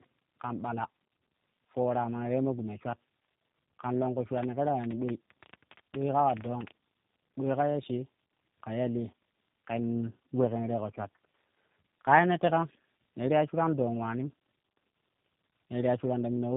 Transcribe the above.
kan ɓala foora man reema gume shwat ƙan longku ye ke ta yani ɗwei, dwei ka ular dong, davei ka ya shee ka ya lee ƙen ule ƙan reko shwat, ka yene teka ne ti yai shuran dong ulaanin ne ti ya shuran ta mina